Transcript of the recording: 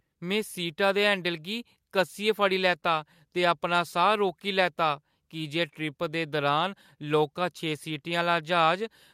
में सीटा दे हैंडल गी कस्सियै फड़ी लैता ते अपना साह् रोकी लैता की जे ट्रिप दे दुरान लौह्का छें सीटें आह्‌ला ज्हाज